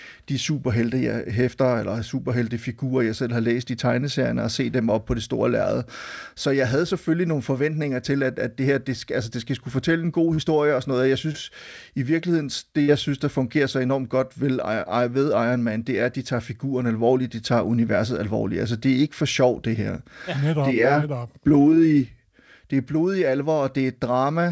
de superhelte, jeg hæfter, eller superhelte figurer, jeg selv har læst i tegneserierne, og se dem op på det store lærred. Så jeg havde selvfølgelig nogle forventninger til, at, at det her, det, skal, altså, det skal skulle fortælle en god historie og sådan noget. Jeg synes i virkeligheden, det jeg synes, der fungerer så enormt godt ved, ved Iron Man, det er, at de tager figuren alvorligt, de tager universet alvorligt. Altså det er ikke for sjov, det her. Ja, det er blodig, det er blodig alvor, og det er et drama,